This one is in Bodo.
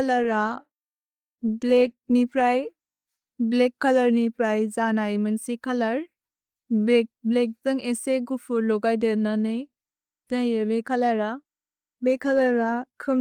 र ब्लेक् नि प्रए। भ्लेक् कल नि प्रए जाह् नै मन्से कलार्। भ्लेक् तन्ग् एसे गुफुर् लोगैदे न नै। तैन् ये वे कल र। वे कल र